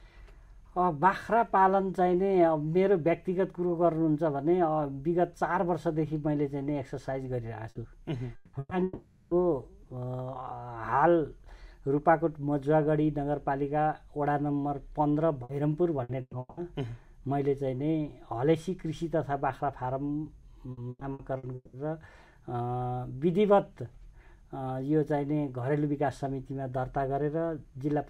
बाख्रा पालन चाहिँ नै मेरो व्यक्तिगत कुरो गर्नुहुन्छ भने विगत चार वर्षदेखि मैले चाहिँ नै एक्सर्साइज गरिरहेको छु खोटाङ हाल रूपाकोट मजुवागढी नगरपालिका वडा नम्बर पन्ध्र भैरमपुर भन्ने ठाउँमा मैले चाहिँ नै हलेसी कृषि तथा बाख्रा फारम नामाकरण गरेर विधिवत यो चाहिँ नै घरेलु विकास समितिमा दर्ता गरेर जिल्ला